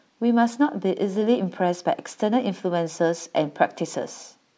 we must not be easily impressed by external influences and practices